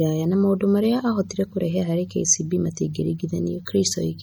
iraya na maũndũ marĩa aahotire kũrehe harĩ KCB matingĩringithanio Kris oigire.